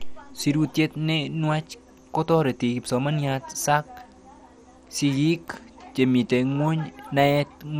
Sirutiet ne nuach kotareti kipsomanik, sak sig'ik chemito ng'weny naet